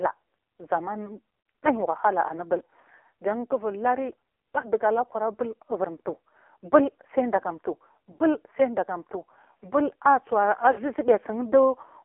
lah day waha lah anubul jandu gu aluri aba duga labal iviry mtu bul say nda gamut bul say nda gamut bul chiyi azu zu biya sun da